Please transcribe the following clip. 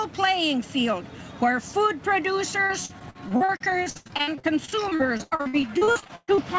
playing field where food producers, workers and consumers are reduced to